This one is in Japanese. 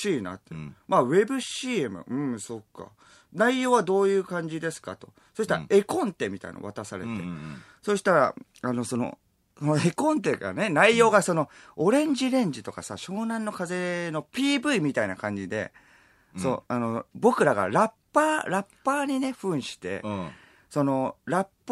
しいなって。うん、まあ、ウェブ CM、うん、そっか。内容はどういう感じですかと。そしたら、絵コンテみたいの渡されて。そしたら、あの、その、絵コンテがね、内容がその、オレンジレンジとかさ、湘南の風の PV みたいな感じで、そう、あの、僕らがラッパー、ラッパーにね、扮して、うん、その、ラップ